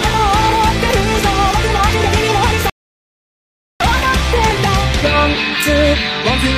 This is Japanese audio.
ことを笑ってるそう僕も飽きて君も愛さ分かってんだ One,